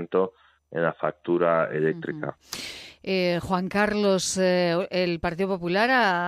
en la factura eléctrica. Eh, Juan Carlos, eh, el Partido Popular